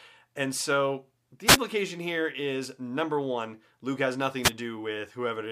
And so the implication here is number one, Luke has nothing to do with whoever it